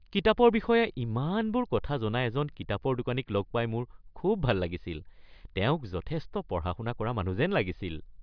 কিতাপৰ বিষয়ে ইমানবোৰ কথা জনা এজন কিতাপৰ দোকানীক লগ পাই মোৰ খুব ভাল লাগিছিল। তেওঁক যথেষ্ট পঢ়া-শুনা কৰা মানুহ যেন লাগিছিল।